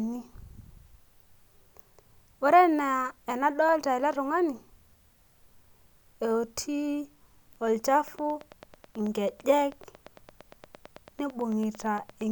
ore enaa enadolta ele tung'ani otii olchafu inkejek nibung'ita